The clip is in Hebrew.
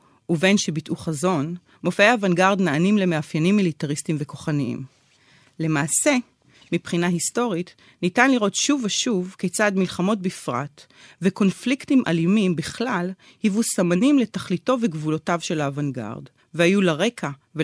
ובין שביטאו חזון, מופעי הוונגרד נענים למאפיינים מיליטריסטיים וכוחניים. למעשה, מבחינה היסטורית, ניתן לראות שוב ושוב כיצד מלחמות בפרט וקונפליקטים אלימים בכלל היוו סמנים לתכליתו וגבולותיו של האוונגרד, והיו לרקע